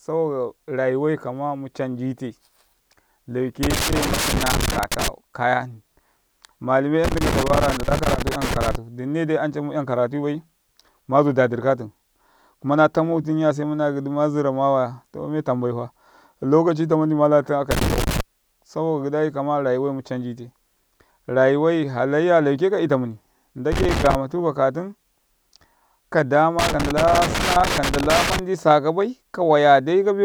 Rayuwai kama musafaita lauka dawe masi na'akata kare hni malume yantun kadabara ndala yanka kartu dumnedai ancamiyan karatui bai mazu dadir gatum hma na tamu tum ya semunakau gidima zirau mawaya to me tambari fa kalokaci mandi malatun akale tau saboka gidai kama rayuwai mu safa ite rayuwai halaiya lauke ka ita muni ndage mttuka katum, kadam ka ndala mandi nasina ka ndala mandi sa kabai. Kabi